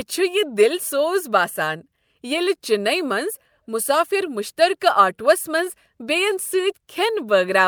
چھ یہ دِل سوز باسان ییٚلہ چنئی منز مسافر مشترکہٕ آٹوس منز بیٚین سۭتۍ کھین بٲگراوان